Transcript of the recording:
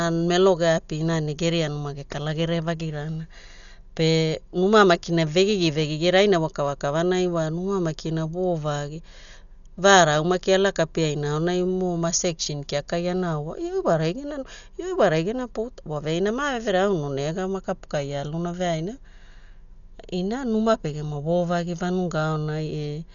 melo geapina ne geria numa gekala gerevagirana. Pe numa maki vegigi vegigi era aina wakava kavanai wa numa makina voovagi. Vaara au maki alaka piaina aonai no ma section kiakai anao wa, ioi wa rai gena numa? Ioi warai gena pouta? Waveaina maverenagina auno nega makapu kaai aaluna veaina. Ina, numa pegema voovagi vanuga aonai e